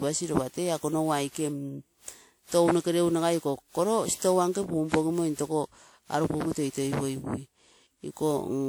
toipasi ropa tee akonogu aike tounoke legu nagai iko kero store nkee pumpogimo intooko arukogimo toi toipogigui iko,